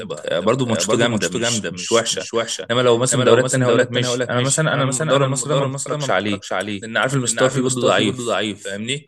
اوروبا انت بت... برضو ماتشاته جامده مش مش وحشه انما لو مثلا دوريات تانية هقول لك ماشي انا مثلا انا الدوري المصري ده ما بتفرجش عليه لان عارف المستوى فيه برضو ضعيف